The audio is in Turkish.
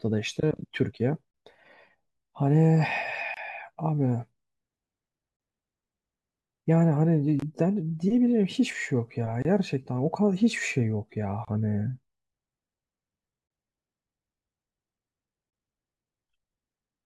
da işte Türkiye. Hani abi yani hani ben diyebileceğim hiçbir şey yok ya. Gerçekten o kadar hiçbir şey yok ya. Hani